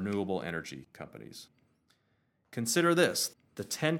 renewable energy companies. Consider this the 10